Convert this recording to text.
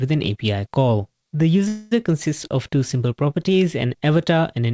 with an API call. The user consists of two simple properties, an avatar and an